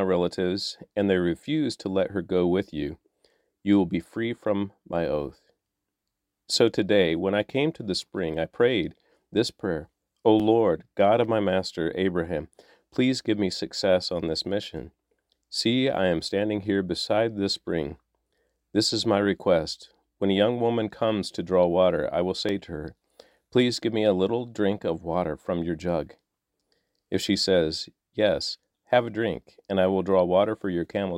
relatives, and they refuse to let her go with you, you will be free from my oath. So today, when I came to the spring, I prayed this prayer O Lord, God of my master Abraham, please give me success on this mission. See, I am standing here beside this spring. This is my request. When a young woman comes to draw water, I will say to her, Please give me a little drink of water from your jug. If she says, Yes, have a drink, and I will draw water for your camels